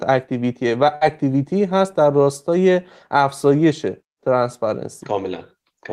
اکتیویتیه و اکتیویتی هست در راستای افزایش ترانسپرنسی کاملا